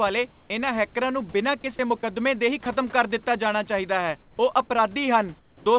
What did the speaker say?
ਵਾਲੇ ਇਨ੍ਹਾਂ ਹੈਕਰਾਂ ਨੂੰ ਬਿਨਾਂ ਕਿਸੇ ਮੁਕੱਦਮੇ ਦੇ ਹੀ ਖ਼ਤਮ ਕਰ ਦਿੱਤਾ ਜਾਣਾ ਚਾਹੀਦਾ ਹੈ ਉਹ ਅਪਰਾਧੀ ਹਨ